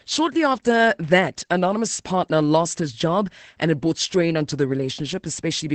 shortly after that, Anonymous' partner lost his job and it brought strain onto the relationship, especially